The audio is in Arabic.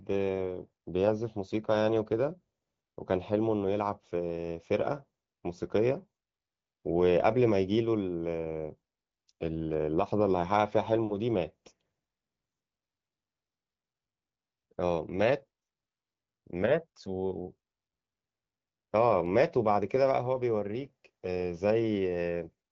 آه، بيعزف موسيقى يعني وكده وكان حلمه انه يلعب في فرقة موسيقية وقبل ما يجيله اللحظة اللي هيحقق فيها حلمه دي مات اه مات مات و اه مات وبعد كده بقى هو بيوريك آه، زي آه،